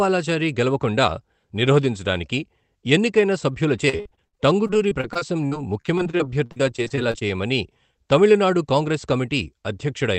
రాజగోపాలాచారి గెలవకుండా నిరోధించడానికి, ఎన్నికైన సభ్యులచే టంగుటూరి ప్రకాశంను ముఖ్యమంత్రి అభ్యర్థిగా చేసేలా చేయమని తమిళనాడు కాంగ్రెస్ కమిటీ అధ్యక్షుడైన